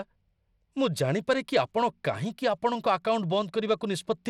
ମୁଁ ଜାଣିପାରେ କି ଆପଣ କାହିଁକି ଆପଣଙ୍କ ଆକାଉଣ୍ଟ ବନ୍ଦ କରିବାକୁ ନିଷ୍ପତ୍ତି